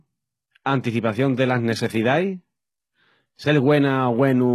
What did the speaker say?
anticipación delas nessecidais, sel güena i güenu